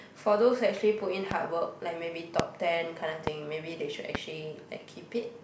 for those that actually put in hard work like maybe top ten kind of thing maybe they should actually like keep it